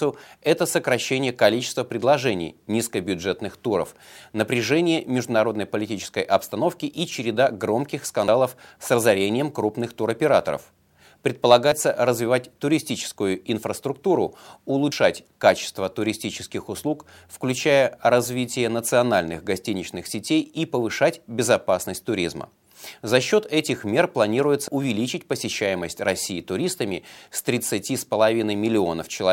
это сокращение количества предложений низкобюджетных туров, напряжение международной политической обстановки и череда громких скандалов с разорением крупных туроператоров предполагается развивать туристическую инфраструктуру, улучшать качество туристических услуг, включая развитие национальных гостиничных сетей и повышать безопасность туризма. За счет этих мер планируется увеличить посещаемость России туристами с 30,5 миллионов